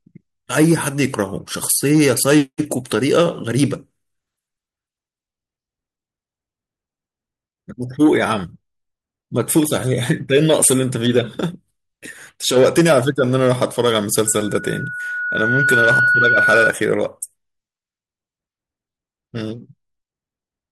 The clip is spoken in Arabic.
أي حد يكرهه شخصية سايكو بطريقة غريبة مدفوق يا عم مدفوق صحيح أنت إيه النقص اللي أنت فيه ده؟ أنت شوقتني على فكرة إن أنا أروح أتفرج على المسلسل ده تاني أنا ممكن أروح أتفرج على الحلقة الأخيرة دلوقتي مم.